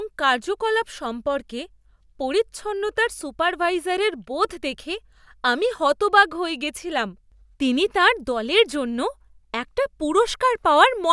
কার্যকলাপ সম্পর্কে পরিচ্ছন্নতার সুপারভাইজারের বোধ দেখে আমি হতবাক হয়ে গেছিলাম। তিনি তাঁর দলের জন্য একটা পুরস্কার পাওয়ার